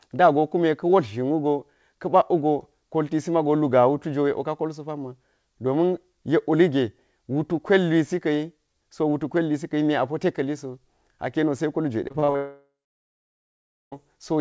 Da go kuma ka̱ wotl chin wugo koltisimago lu ga wutu ja ka kolse pamma domi yekrige wutu kwel lwisi kayii so wutu kwel lwisi so me apote ka̱ li so a ka̱ yeniwo se ko lujwe depawe wu so